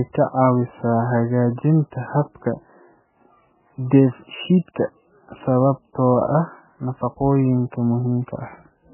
ka caawisaa hagaajinta habka dheefshiidka sababtoo ah nafaqooyinka muhiimka ah.